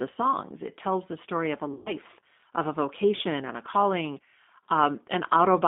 the songs, it tells the story of a life, of a vocation and a calling. Um, an